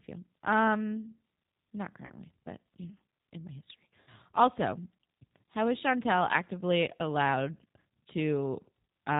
feel. Um, not currently, but you know in my history. Also, how is Chantel actively allowed to